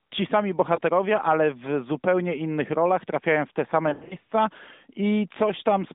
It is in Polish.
ci sami bohaterowie, ale w zupełnie innych rolach trafiają w te same miejsca i coś tam z